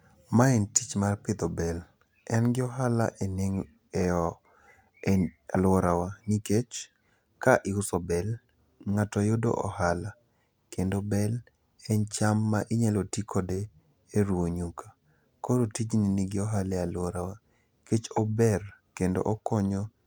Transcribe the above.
Mae ne tich mar pidho bel. En gi ohala e aluora wa. Nikech ka iuso bel, ng'ato yudo ohala kendo bel en cham ma inyalo ti kode e ruwo nyuka. Koro tijni ni gi ohala e aluora wa. Nikech ober kendo okonyo